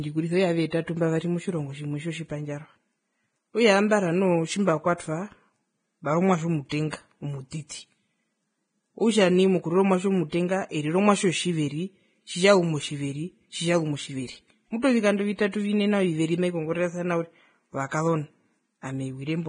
mbendjikurisa okutja aveetatu mba vari motjirongo tjimwe tji otjipandjarua okutja noho tjimbakwatwa mbari omwatje omutenga omutiti, okutja nai mokurira omwatje omutenga erire omwatje wotjiveri tjitjazu motjiveri tjitjazu motjiveri mutu oovikando vitatu vine nao mbi mavikongorerasana ovakazona ami ewire mbo